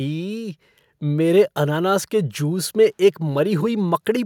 छी! मेरे अनानास के जूस में एक मरी हुई मकड़ी